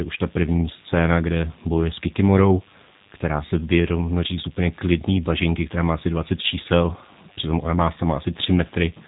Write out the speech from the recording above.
už ta první scéna, kde bojuje s Kikimorou, která se vyrovnoří z úplně klidný bažinky, která má asi 20 čísel, přitom ona má sama asi 3 metry.